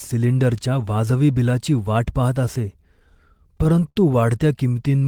सिलिंडरच्या वाजवी बिलाची वाट पाहत असे, परंतु वाढत्या किंमतींमुळे